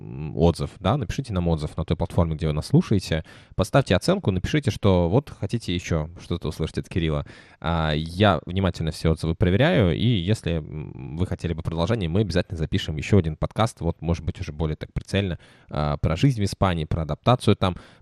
отзыв, да, напишите нам отзыв на той платформе, где вы нас слушаете, поставьте оценку, напишите, что вот хотите еще что-то услышать от Кирилла. А, я внимательно все отзывы проверяю, и если вы хотели бы продолжение, мы обязательно запишем еще один подкаст, вот, может быть, уже более так прицельно, а, про жизнь в Испании, про адаптацию там,